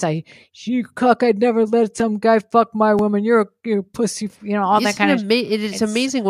I you cuck, I'd never let some guy fuck my woman. You're a, you're a pussy, you know all Isn't that kind it of. Ama- it is amazing